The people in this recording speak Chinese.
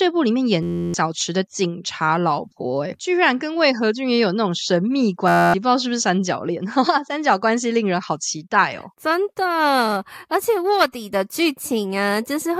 这部里面演小池的警察老婆，哎，居然跟魏和俊也有那种神秘关系，不知道是不是三角恋？哈哈，三角关系令人好期待哦！真的，而且卧底的剧情啊，就是